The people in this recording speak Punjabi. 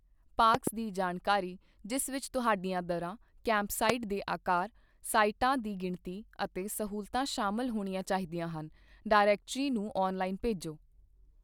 ਪਾਰਕਸ ਦੀ ਜਾਣਕਾਰੀ, ਜਿਸ ਵਿੱਚ ਤੁਹਾਡੀਆਂ ਦਰਾਂ, ਕੈਂਪਸਾਈਟ ਦੇ ਅਕਾਰ, ਸਾਈਟਾਂ ਦੀ ਗਿਣਤੀ ਅਤੇ ਸਹੂਲਤਾਂ ਸ਼ਾਮਲ ਹੋਣੀਆਂ ਚਾਹੀਦੀਆਂ ਹਨ, ਡਾਇਰੈਕਟਰੀ ਨੂੰ ਆਨਲਾਈਨ ਭੇਜੋ।